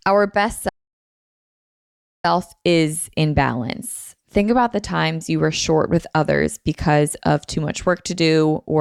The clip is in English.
our best self is in balance. Think about the times you were short with others because of too much work to do, or